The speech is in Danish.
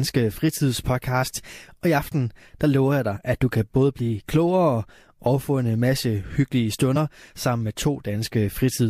danske fritidspodcast. Og i aften, der lover jeg dig, at du kan både blive klogere og få en masse hyggelige stunder sammen med to danske